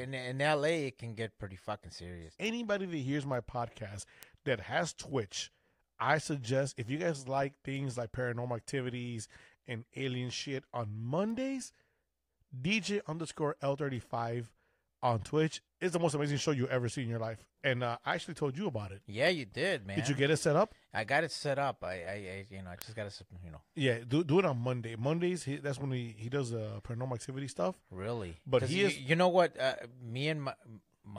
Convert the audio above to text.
In, in LA, it can get pretty fucking serious. Anybody that hears my podcast that has Twitch, I suggest if you guys like things like paranormal activities and alien shit on Mondays, DJ underscore L35 on Twitch it's the most amazing show you ever see in your life. And uh, I actually told you about it. Yeah, you did, man. Did you get it set up? I got it set up. I, I, I you know, I just got to, you know. Yeah, do, do it on Monday. Mondays, he, that's when he, he does uh, paranormal activity stuff. Really? But he you, is. You know what? Uh, me and my my